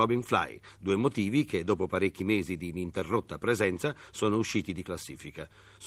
Robin Fly, due motivi che dopo parecchi mesi di ininterrotta presenza sono usciti di classifica.